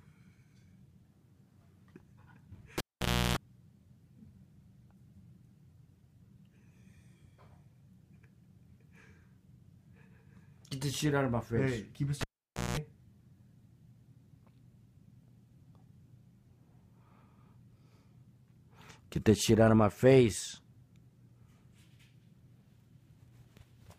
Get the shit out of my face. Hey, keep a straight Ready? Get that shit out of my face.